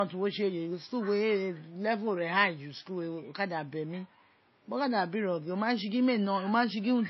urun ti wo tse we ye eju school we level re high ju school we o ka da be mi mo ka da biro gin o ma tse gin urun ti